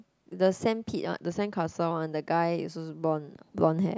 the sand pit ah the sand castle on the guy is also blonde blonde hair